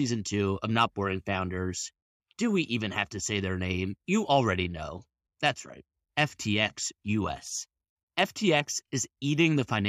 season two of Not Boring Founders. Do we even have to say their name? You already know. That's right, FTX US. FTX is eating the